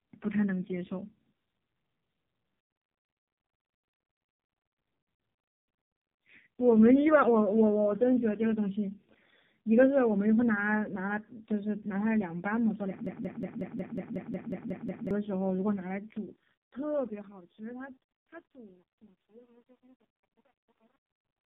不太能接受。我们一般，我我我真觉得这个东西，一个是我们会拿拿它，就是拿它来凉拌嘛，做凉的时候，如果拿来煮，特别好吃，因为它它煮煮熟的时候就是那种软软糯糯的口